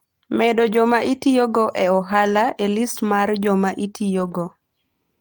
medo joma itiyogo e ohala e list mar joma itiyogo